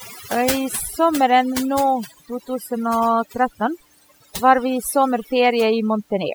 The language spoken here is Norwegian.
I sommeren nå, to tusen og tretten, var vi sommerferie i Montenegro.